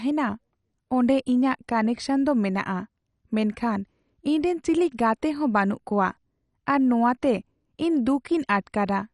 ᱛᱟᱦᱮᱱᱟ ᱚᱸᱰᱮ ᱤᱧᱟᱹᱜ ᱠᱟᱱᱮᱠᱥᱚᱱ ᱫᱚ ᱢᱮᱱᱟᱜᱼᱟ, ᱢᱮᱱᱠᱷᱟᱱ ᱤᱧᱨᱮᱱ ᱪᱤᱞᱤ ᱜᱟᱛᱮ ᱦᱚᱸ ᱵᱟᱹᱱᱩᱜ ᱠᱚᱣᱟ ᱟᱨ ᱱᱚᱶᱟᱛᱮ ᱤᱧ ᱫᱩᱠᱤᱧ ᱟᱴᱠᱟᱨᱟ ᱾